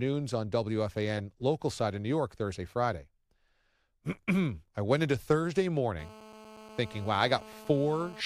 on WFAN local side in New York, Thursday, Friday. I went into Thursday morning thinking, wow, I got four